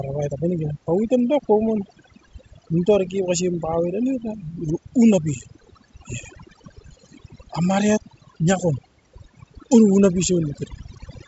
tara baitapinida. Paui tondio koimun numtoriki wakasim paoiranai era uru unapi. Amariat niakon urun na bisiona tera